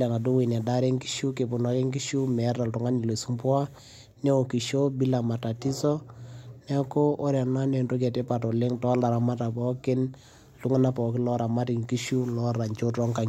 enaduo wueji nedaare nkishu, kepuonu ake nkishu meeta oltungani loisumbua. neokisho bila matatizo neeku ore ena naa entoki etipat oleng toolaramatak pookin loo nkishu, iltunganak pookin oota nchoo